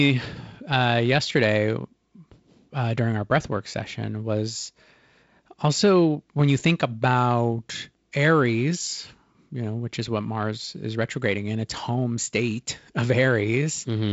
me uh, yesterday uh, during our breathwork session was also when you think about Aries, you know, which is what Mars is retrograding in, its home state of Aries mm-hmm.